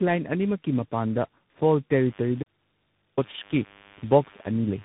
Line ꯑꯅꯤꯃꯛꯀꯤ ꯃꯄꯥꯟꯗ foul ꯇꯦꯔꯤꯇꯣꯔꯤꯗ ꯀꯣꯆꯀꯤ box ꯑꯅꯤ ꯂꯩ꯫